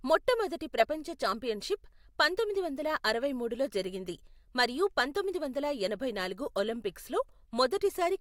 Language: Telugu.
మొట్టమొదటి ప్రపంచ ఛాంపియన్షిప్ పంతొమ్మిది వందల అరవై మూడులో జరిగింది మరియు పంతొమ్మిది వందల ఎనభై నాలుగు ఒలింపిక్స్లో మొదటిసారి